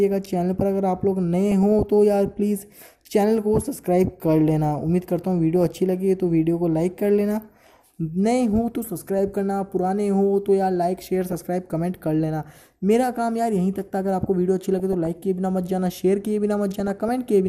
करिएगा चैनल पर अगर आप लोग नए हो तो यार प्लीज़ चैनल को सब्सक्राइब कर लेना उम्मीद करता हूँ वीडियो अच्छी लगी है तो वीडियो को लाइक कर लेना नए हो तो सब्सक्राइब करना पुराने हो तो यार लाइक शेयर सब्सक्राइब कमेंट कर लेना मेरा काम यार यहीं तक था अगर आपको वीडियो अच्छी लगे तो लाइक किए बिना मत जाना शेयर किए बिना मत जाना कमेंट किए